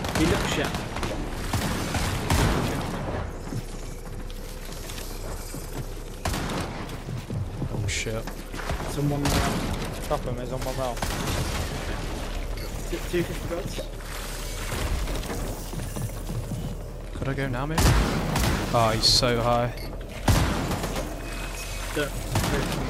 He looks shit. Oh shit. Someone now. Top him, is on my mouth. Two fifty gods. Could I go now maybe? Oh he's so high. do